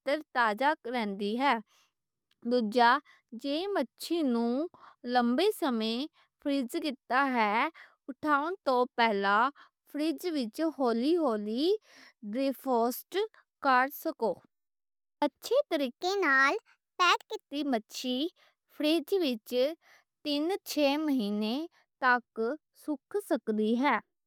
تازہ رہندی ہے۔ دوُجا، جے مچھلی نوں لمّے سمے فریز کیتا ہے، اٹھاؤن توں پہلا فریج وِچ ہولی ہولی ڈیفروسٹ کرو۔ اچھے طریقے نال پیک کِتی مچھلی فریزر وِچ کئی مہینے تک رہ سکدی ہے۔